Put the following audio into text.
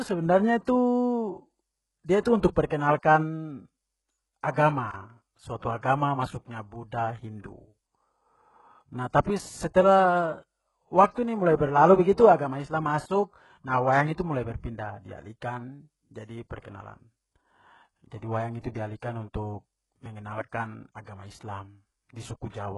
sebenarnya tu, dia itu untuk perkenalkan agama, suatu agama masuknya budha, hindu. Nah, tapi setelah waktu ini mulai berlalu begitu, agama islam masuk, nah, wayang itu mulai berpindah, dialihkan jadi perkenalan. Jadi wayang itu dialihkan untuk mengenalkan agama islam di suku jawa,